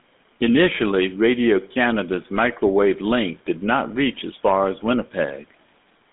Initially, Radio-Canada's microwave link did not reach as far as Winnipeg.